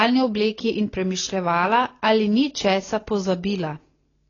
obleki in premišljevala, ali ni česa pozabila.